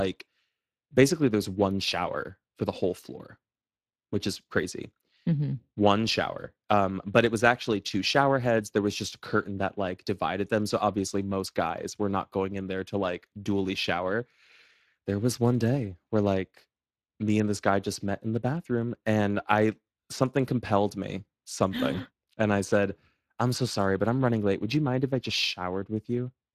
like basically there's one shower for the whole floor, which is crazy. Mm-hmm. One shower. Um, but it was actually two shower heads. There was just a curtain that like divided them. So obviously most guys were not going in there to like dually shower. There was one day where like me and this guy just met in the bathroom and I something compelled me, something. and I said, I'm so sorry, but I'm running late. Would you mind if I just showered with you?